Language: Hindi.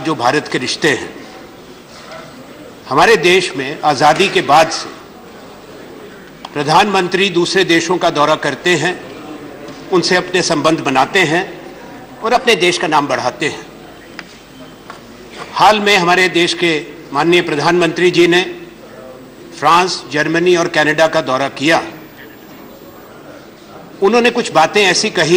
जो भारत के रिश्ते हैं हमारे देश में आज़ादी के बाद से प्रधानमंत्री दूसरे देशों का दौरा करते हैं उनसे अपने संबंध बनाते हैं और अपने देश का नाम बढ़ाते हैं हाल में हमारे देश के माननीय प्रधानमंत्री जी ने फ्रांस जर्मनी और कनाडा का दौरा किया उन्होंने कुछ बातें ऐसी कही